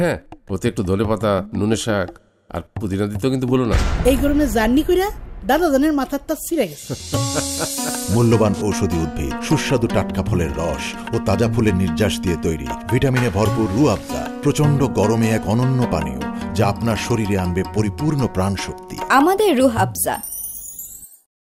হ্যাঁ ওতে একটু ধনে পাতা নুনের শাক আর পুদিনা দিতেও কিন্তু বলো না এই গরমে জার্নি কইরা দাদা দানের মাথার তার ছিঁড়ে গেছে মূল্যবান ঔষধি উদ্ভিদ সুস্বাদু টাটকা ফলের রস ও তাজা ফুলের নির্যাস দিয়ে তৈরি ভিটামিনে ভরপুর রু আফজা প্রচন্ড গরমে এক অনন্য পানীয় যা আপনার শরীরে আনবে পরিপূর্ণ প্রাণ শক্তি আমাদের রুহ আফজা